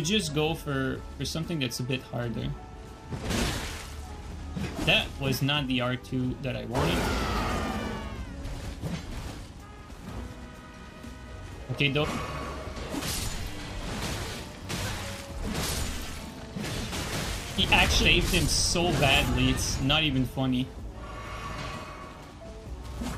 just go for for something that's a bit harder. That was not the R2 that I wanted. Okay, He actually saved him so badly, it's not even funny.